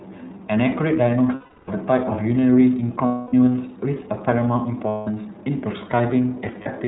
an accurate diagnosis the type of urinary is a paramount importance in prescribing effective